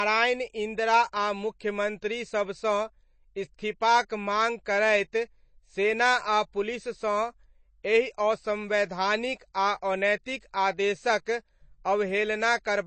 नारायण इन्दिरा आ मुख्यमन्त्री सबसँ इस्तीफाक माङ्ग करैत सेना आ पुलिससँ एहि असंवैधानिक आ अनैतिक आदेशक अवहेलना